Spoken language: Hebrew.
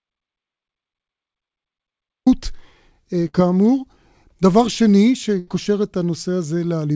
האלימות, אה, כאמור. דבר שני שקושר את הנושא הזה